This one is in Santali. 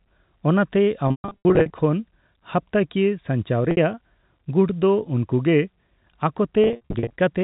ᱚᱱᱟᱛᱮ ᱟᱢᱟᱜ ᱠᱩᱲᱟᱹᱭ ᱠᱷᱚᱱ ᱦᱟᱯᱛᱟᱠᱤᱭᱟᱹ ᱥᱟᱧᱪᱟᱣ ᱨᱮᱭᱟᱜ ᱜᱩᱴ ᱫᱚ ᱩᱱᱠᱚ ᱜᱮ ᱟᱠᱚᱛᱮ ᱜᱮᱫ ᱠᱟᱛᱮ